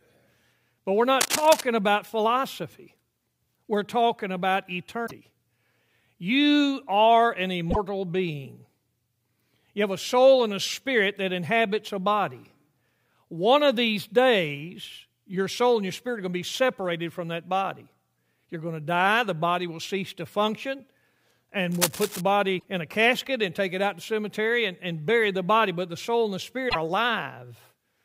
But we're not talking about philosophy, we're talking about eternity. You are an immortal being. You have a soul and a spirit that inhabits a body. One of these days, your soul and your spirit are going to be separated from that body. You're going to die, the body will cease to function, and we'll put the body in a casket and take it out to the cemetery and, and bury the body. But the soul and the spirit alive,